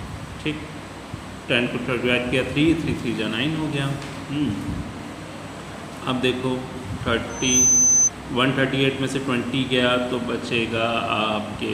ठीक टेन को thirty divide किया थ्री थ्री थ्री जा नाइन हो गया हम्म। अब देखो थर्टी वन थर्टी एट में से ट्वेंटी गया तो बचेगा आपके